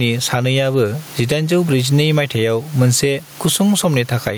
सानैयाबो 1842 माइथायाव मोनसे गुसुं समनि थाखाय